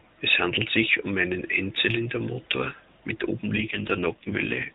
Es handelt sich um einen Einzylindermotor mit obenliegender Nockenwelle